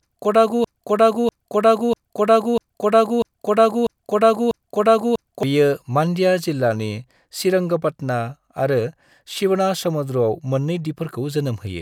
क'डागु बेयो मानड्या जिल्लानि श्रीरंगपटना आरो शिवनासमुद्र'आव मोननै दिपफोरखौ जोनोम होयो।